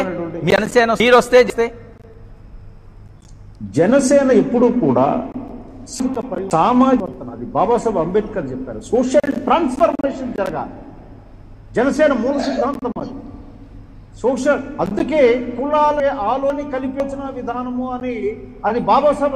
మీరు వస్తే జనసేన వస్తే జనసేన ఎప్పుడు కూడా సామాజిక పరివర్తన అది బాబాసాహెబ్ అంబేద్కర్ చెప్పారు సోషల్ ట్రాన్స్ఫర్మేషన్ జరగాలి జనసేన మూల సిద్ధాంతం అది సోషల్ అందుకే కులాలని కలిపే ఆలోచన విధానము అని అది బాబాసాహెబ్